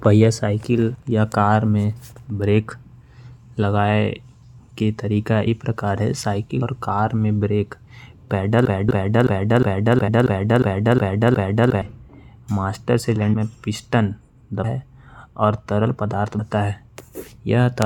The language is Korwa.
पहिया साइकिल और कार में ब्रेक कैसे काम करेल। वो हाइड्रोलिक फ्लूइड के पाइप के सिस्टम के ले हर पहिया। म ब्रेक के बगल आन चौड़ा सिलेंडर म छिड़काव करे जात हावय। ये